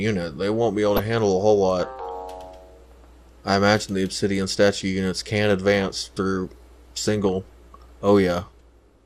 unit. They won't be able to handle a whole lot. I imagine the obsidian statue units can advance through single. Oh yeah.